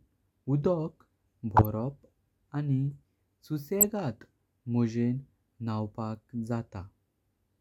उदोक भोरप आनी सुसगाड मोजिन नवपाक जात।